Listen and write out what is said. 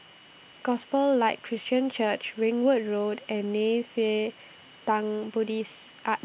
Gospel Light Christian Church Ringwood Road and Nei Xue Tang Buddhist Art